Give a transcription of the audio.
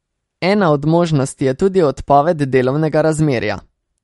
Ena od možnosti je tudi odpoved delovnega razmerja.